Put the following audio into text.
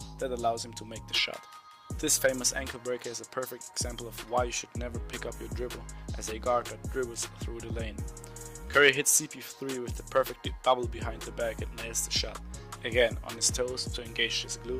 That allows him to make the shot. This famous ankle breaker is a perfect example of why you should never pick up your dribble as a guard that dribbles through the lane. Curry hits CP3 with the perfect double behind the back and nails the shot, again on his toes to engage his glutes